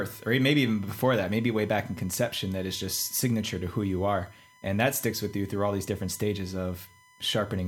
birth, or maybe even before that, maybe way back in conception, that is just signature to who you are, and that sticks with you through all these different stages of sharpening